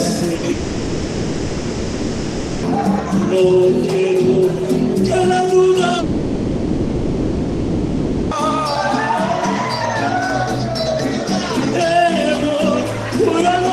entristeces. No quiero que la duda llorar. Hemos lo